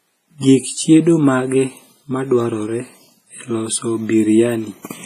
gik chiedo mage madwarore e loso biriyani